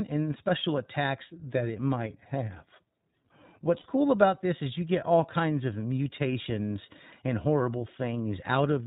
and special attacks that it might have. What's cool about this is you get all kinds of mutations and horrible things out of